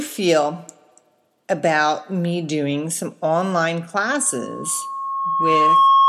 feel about me doing some online classes with